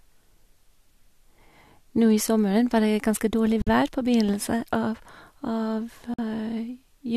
Nå i sommeren var det ganske dårlig vær på begynnelse av av